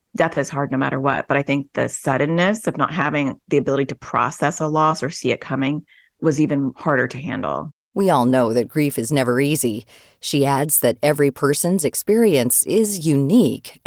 death is hard no matter what. But I think the suddenness of not having the ability to process a loss or see it coming was even harder to handle. We all know that grief is never easy. She adds that every person's experience is unique